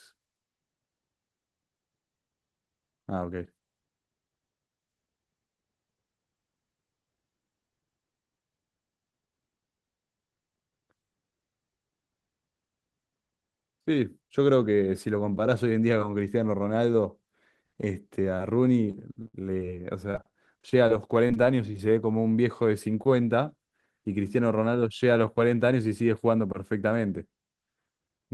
Ah, ok. Sí, yo creo que si lo comparás hoy en día con Cristiano Ronaldo, este, a Rooney le, o sea, llega a los 40 años y se ve como un viejo de 50 y Cristiano Ronaldo llega a los 40 años y sigue jugando perfectamente.